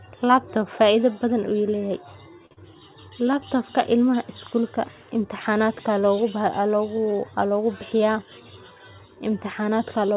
laptop faidho badhan ayu leyay, laptopka ilmaha iskulka imtixanatka aya logu bixiya, imtixanatka aya